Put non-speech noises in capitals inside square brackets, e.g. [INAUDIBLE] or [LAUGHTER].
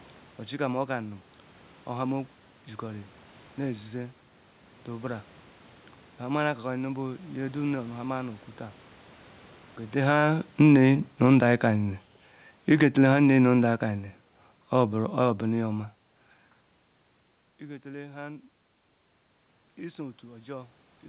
ochi ka okanunu, oha me yikoriri nezizi till runbran, ya nha mɛɛ na kakoriri bu ye dum ru ome nhee maa ne kwo taan, gete ha nnegi nu ndanyi kanini, igetele nha nnenyi nu ndanyi kanini oyobun [OYOBURU] yuoma igetele nha, isu otu ojor,